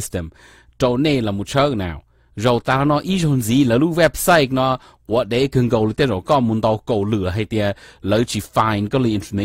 system trâu này là mù chơi nào rồi ta nói, ý hơn gì là lúc website nó what they can go tên rồi có muốn đâu cầu lửa hay tiền lỡ chỉ find cái lý information